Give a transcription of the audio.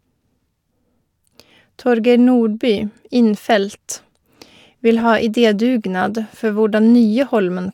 Torgeir Nordby, innfelt, vil ha idédugnad for hvordan nye